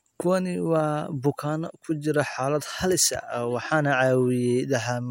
Kuwani waa bukaanno ku jira xaalad halis ah waxaana caawiyay